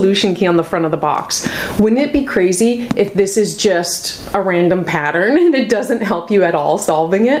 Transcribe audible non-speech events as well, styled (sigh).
solution key on the front of the box. Wouldn't it be crazy if this is just a random pattern (laughs) and it doesn't help you at all solving